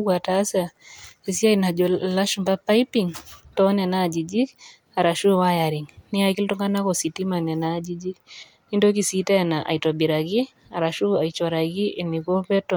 ataasa esiae najo ilashumba piping too nena ajijik arashu wiring niaki iltung'anak ositima nena ajijik nintoki sii tena aitobiraki arashu aichoraki eneiko pee eton